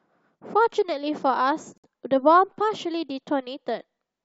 fortunately for us the bomb partially detonated